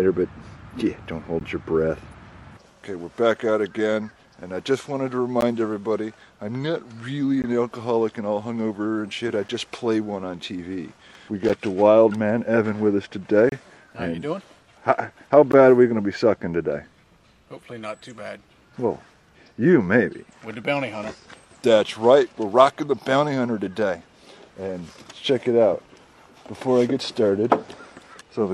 but yeah, don't hold your breath. Okay, we're back out again, and I just wanted to remind everybody, I'm not really an alcoholic and all hungover and shit. I just play one on TV. We got the wild man, Evan, with us today. How you doing? How, how bad are we going to be sucking today? Hopefully not too bad. Well, you maybe. With the bounty hunter. That's right, we're rocking the bounty hunter today. And check it out. Before I get started, so the